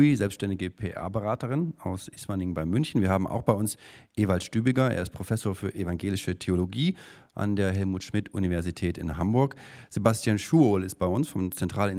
selbstständige PR-Beraterin aus Ismaning bei München. Wir haben auch bei uns Ewald Stübiger, er ist Professor für evangelische Theologie an der Helmut Schmidt Universität in Hamburg. Sebastian Schuhol ist bei uns vom Zentralinstitut